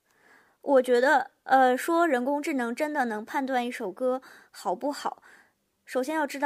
我觉得，呃，说人工智能真的能判断一首歌好不好？首先要知